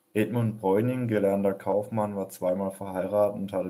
Edmund Bräuning, gelernter Kaufmann, war zweimal verheiratet und hatte